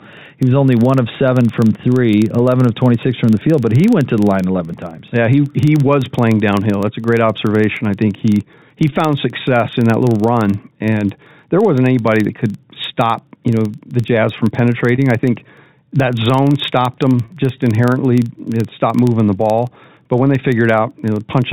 He was only one of seven from three, 11 of 26 from the field, but he went to the line 11 times. Yeah, he, he was playing downhill. That's a great observation. I think he, he found success in that little run, and there wasn't anybody that could stop you know the Jazz from penetrating. I think that zone stopped them just inherently. It stopped moving the ball. But when they figured out you know, punching